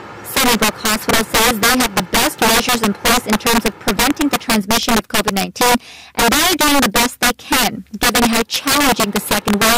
Sunnybrook Hospital says they have the best measures in place in terms of preventing the transmission of COVID 19, and they are doing the best they can, given how challenging the second wave